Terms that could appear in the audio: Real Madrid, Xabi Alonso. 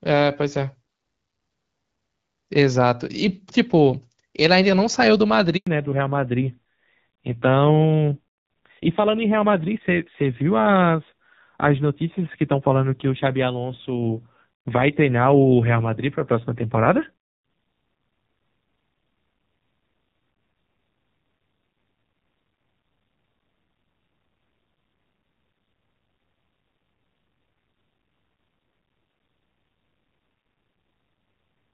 É, pois é. Exato. E, tipo, ele ainda não saiu do Madrid, né? Do Real Madrid. Então. E falando em Real Madrid, você viu as, as notícias que estão falando que o Xabi Alonso vai treinar o Real Madrid para a próxima temporada?